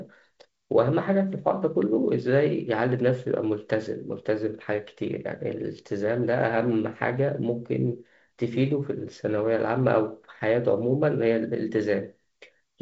وأهم حاجة في الحوار ده كله إزاي يعلم نفسه يبقى ملتزم ملتزم بحاجات كتير يعني الالتزام ده أهم حاجة ممكن تفيده في الثانوية العامة أو في حياته عموما هي الالتزام